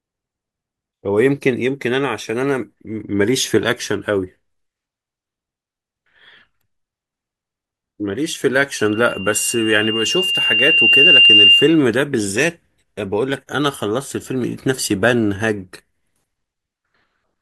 هو يمكن يمكن انا عشان انا م- ماليش في الاكشن قوي ماليش في الاكشن لا بس يعني بقى شفت حاجات وكده لكن الفيلم ده بالذات بقول لك انا خلصت الفيلم لقيت نفسي بنهج